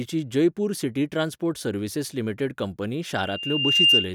Jaipur city transport services limited company शारांतल्यो बशी चलयता.